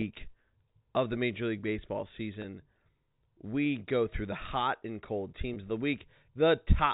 week of the Major League Baseball season we go through the hot and cold teams of the week, the top